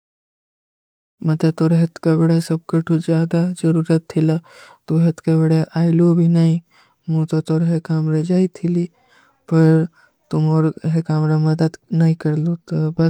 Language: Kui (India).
ମୁଝେ ତୁର ହିତକେ ବଡେ ସବକେ ତୁଝ ଜ୍ଯାଦା ଜରୂରତ ଥୀଲା। ତୂ ହିତକେ ବଡେ ଆଯଲୂ ଭୀ ନହୀଂ, ମୁଝେ ତୁର ହିକାମରେ ଜାଈ ଥୀଲୀ। ପର ତୁମ୍ହୋର ହିକାମରେ ମଦଦ ନହୀଂ କର ଲୂ, ତୋ ବସ